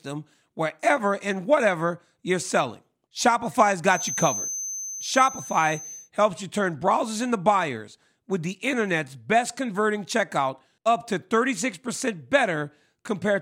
wherever and whatever you're selling. Shopify's got you covered. Shopify helps you turn browsers into buyers with the internet's best converting checkout up to 36% better compared